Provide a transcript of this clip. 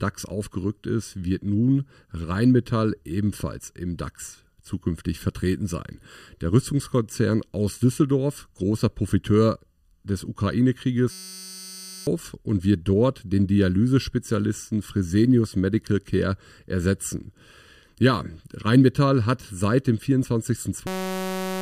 DAX aufgerückt ist, wird nun Rheinmetall ebenfalls im DAX zukünftig vertreten sein. Der Rüstungskonzern aus Düsseldorf, großer Profiteur des Ukraine-Krieges, auf und wird dort den Dialysespezialisten Fresenius Medical Care ersetzen. Ja, Rheinmetall hat seit dem 24.02.2022,